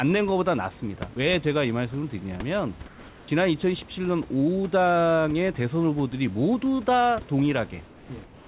안낸 것보다 낫습니다. 왜 제가 이 말씀을 드리냐면 지난 2017년 5당의 대선 후보들이 모두 다 동일하게 예.